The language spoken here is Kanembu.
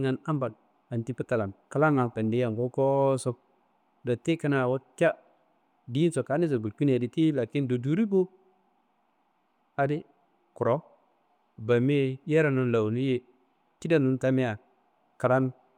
ampa andi futalan klangan fandeya ngu kosu do, ti nguna ca diyiso, kaniso gulkinayedi do ti didiri bo, adi kuro, bami ye, yarenum lani ye, kidanum tamia klan